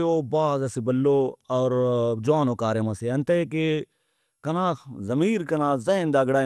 او بھاز اسہ بھلو اور جوانو کاریم سے انتئے کہ کنا ضمیر کنا زہن دا گڑائے